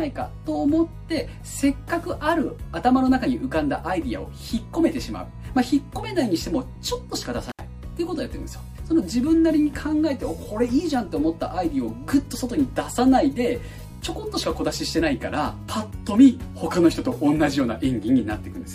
ないかと思ってせっかくある頭の中に浮かんだアイディアを引っ込めてしまう、まあ、引っ込めないにしてもちょっとしか出さいっていうことをやってるんですよその自分なりに考えておこれいいじゃんって思ったアイディアをぐっと外に出さないでちょこっとしか小出ししてないから、パッと見、他の人と同じような演技になっていくんです